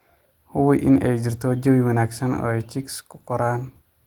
Hubi in ay jirto jawi wanaagsan oo ay chicks ku koraan.